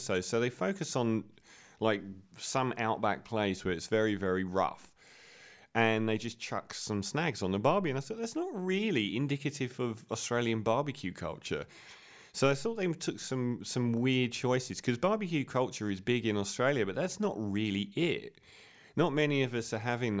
so. So they focus on like some outback place where it's very, very rough. And they just chuck some snags on the barbie. And I thought, that's not really indicative of Australian barbecue culture. So I thought they took some some weird choices because barbecue culture is big in Australia, but that's not really it. Not many of us are having